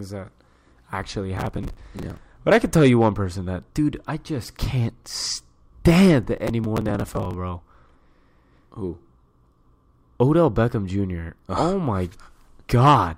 that actually happened. Yeah. But I can tell you one person that, dude, I just can't stand anymore in the NFL, bro. Who? Odell Beckham Jr. Ugh. Oh my god,